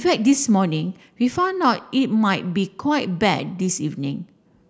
fact this morning we found out it might be quite bad this evening